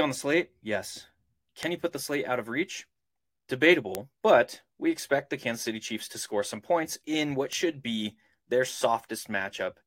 on the slate? Yes. Can he put the slate out of reach? Debatable, but we expect the Kansas City Chiefs to score some points in what should be their softest matchup